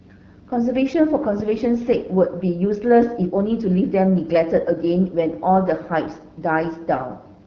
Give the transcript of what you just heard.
conservation for conservation's sake would be useless if only to leave them neglected again when all the hypes dies down